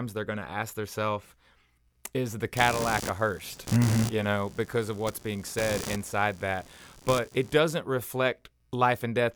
they're going to ask themselves, is the Cadillac a hearse?" Mm-hmm. You know, because of what's being said inside that. But it doesn't reflect life and death